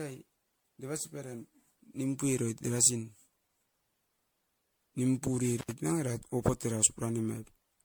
siai devasipairan nimpoieroit era sin nimpureroit na nanga pokatuat aus puranimaip